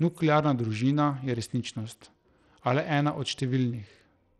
Nuklearna družina je resničnost, a le ena od številnih.